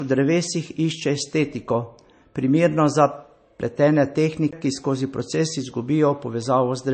v drevesih išče estetiko, primerno za pletene tehnike ki skozi proces izgubijo povezavo z